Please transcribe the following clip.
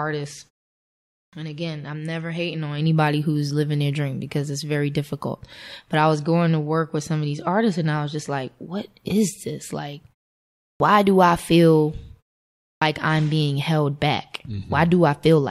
artists. And again, I'm never hating on anybody who's living their dream because it's very difficult. But I was going to work with some of these artists and I was just like, what is this? Like, why do I feel like I'm being held back? Mm-hmm. Why do I feel